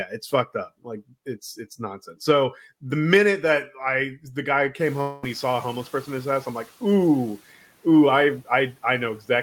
it's fucked up like it's it's nonsense so the minute that i the guy came home he saw a homeless person in his house i'm like ooh ooh i i i know exactly